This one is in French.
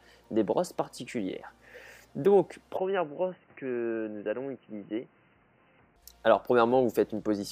des brosses particulières. Donc, première brosse que nous allons utiliser. Alors, premièrement, vous faites une position